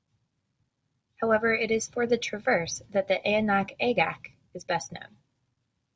However it is for the traverse that the Aonach Eagach is best known.